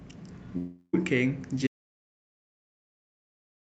Hood Keng Jason